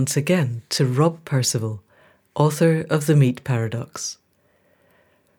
once again to Rob Percival, author of The Meat Paradox.